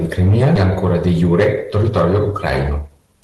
di Crimea ancora de jure territorio ucraino.